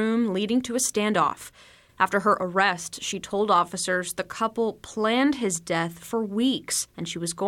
room, leading to a standoff. After her arrest, she told officers the couple planned his death for weeks and she was going